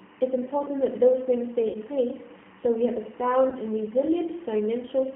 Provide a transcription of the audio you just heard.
it's important that those thing stay in place so we have a sound and resilient financial